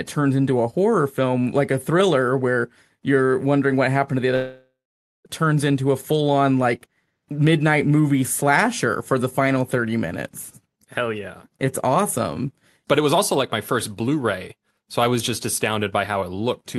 it turns into a horror film, like a thriller, where you're wondering what happened to the other turns into a full-on like midnight movie slasher for the final thirty minutes Hell yeah. It's awesome. But it was also like my first Blu-ray. So I was just astounded by how it looked too,